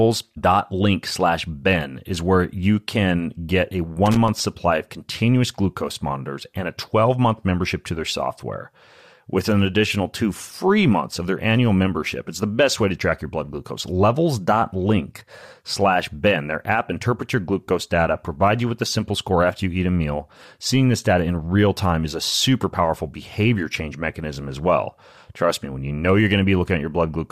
Levels.link slash Ben is where you can get a one month supply of continuous glucose monitors and a 12 month membership to their software with an additional two free months of their annual membership. It's the best way to track your blood glucose. Levels.link slash Ben. Their app interprets your glucose data, provide you with a simple score after you eat a meal. Seeing this data in real time is a super powerful behavior change mechanism as well. Trust me, when you know you're going to be looking at your blood glucose